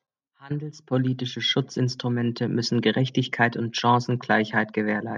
Handelspolitische Schutzinstrumente müssen Gerechtigkeit und Chancengleichheit gewährleisten.